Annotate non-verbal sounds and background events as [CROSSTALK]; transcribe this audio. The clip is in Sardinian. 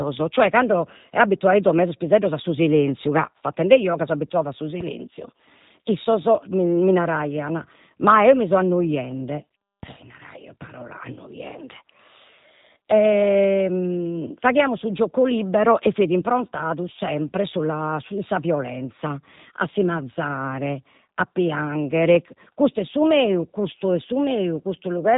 cioè cando e [UNINTELLIGIBLE] sos piseddos a su silenziu, ca fatende yoga so abituada a su silenzio, issos mi naraian, ma eo mi so annoiende, eo naraio, parola annoiende, [HESITATION] faghiamus su gioco libero e fit improntadu sempre sulla su sa violenza, a si mazzare, a pianghere, custu est su meu, custu est su meu, custu lu